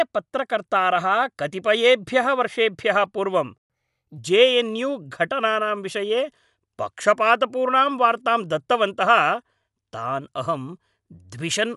पत्रकर्तारः कतिपयेभ्यः वर्षेभ्यः पूर्वं जे एन् यू घटनानां विषये पक्षपातपूर्णां वार्तां दत्तवन्तः तान् अहं द्विषन्